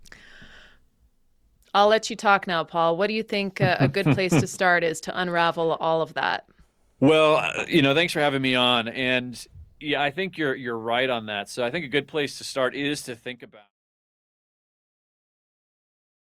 I'll let you talk now, Paul. What do you think uh, a good place to start is to unravel all of that? Well, uh, you know, thanks for having me on. And yeah, I think you're you're right on that. So I think a good place to start is to think about why the 2008 financial